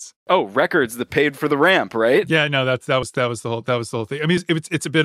Oh, records that paid for the ramp, right? Yeah, no, that's that was that was the whole that was the whole thing. I mean, it's it's, a bit